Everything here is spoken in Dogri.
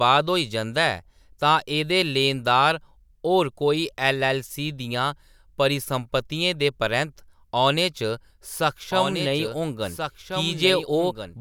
बरबाद होई जंदा ऐ, तां एह्‌‌‌दे लेनदार होर कोई एल. एल. सी. दियां परिसंपत्तियें दे परैंत्त औने च सक्षम नेईं होङन की जे ओह्‌‌